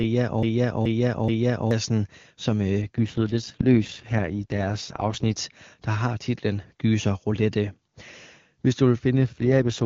Maria Andreasen, som øh, gysede lidt løs her i deres afsnit, der har titlen Gyser Roulette. Hvis du vil finde flere episoder